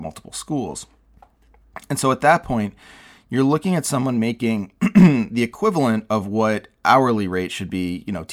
multiple schools. And so at that point, you're looking at someone making the equivalent of what hourly rate should be, you know,